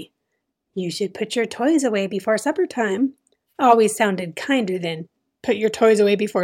You should put your toys away before supper time always sounded kinder than put your toys away before